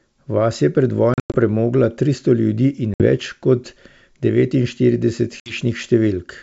Vas je pred vojno premogla tristo ljudi in več kot devetinštirideset hišnih številk.